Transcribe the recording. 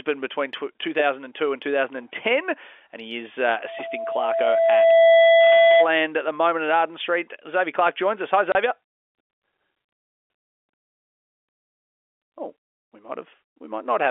between 2002 and 2010, and he is uh, assisting Clarko at Kangaland at the moment at Arden Street. Xavier Clarke joins us. Hi, Xavier. we might have we might not have